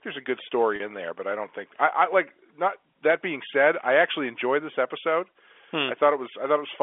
there's a good story in there, but I don't think I, I like not that being said, I actually enjoyed this episode. Hmm. I thought it was I thought it was